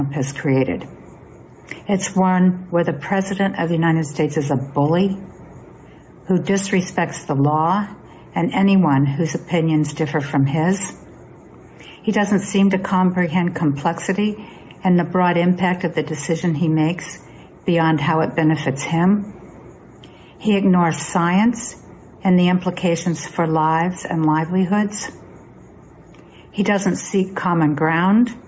has created. It's one where the President of the United States is a bully who disrespects the law and anyone whose opinions differ from his. He doesn't seem to comprehend complexity and the broad impact of the decision he makes beyond how it benefits him. He ignores science and the implications for lives and livelihoods. He doesn't seek common ground.